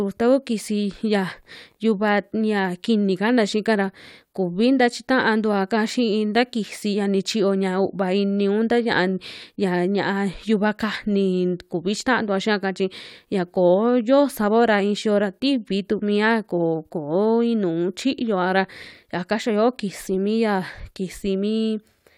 taku kisi ya yuva ya kini kana xiika ra kuvi tachi taantuaka xii i'i nta kisi ya ni chiyo ña uuva ini un nta ñia'a xia, ña'a yuva kajni kuvi chitaantua xiaka chi ya koo yoo sabor'a ixiyo ra tiivi tu mia ko, ko iinu chiyoa ra, yaka yia yo'o kisi miya, kisi mii